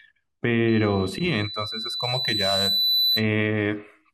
Pero sí, entonces es como que ya eh,